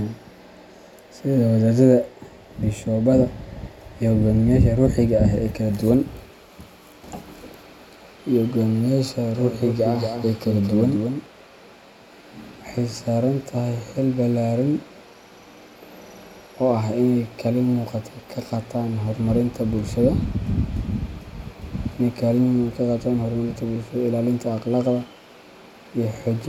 sida wadaaddada, bishobada, iyo hoggaamiyeyaasha ruuxiga ah ee kala duwan waxay saaran tahay xil ballaaran oo ah inay kaalin muuqata ka qaataan horumarinta bulshada, ilaalinta akhlaaqda, iyo xoojinta